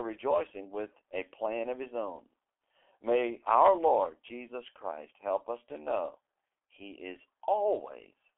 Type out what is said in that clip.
rejoicing with a plan of His own. May our Lord Jesus Christ help us to know He is always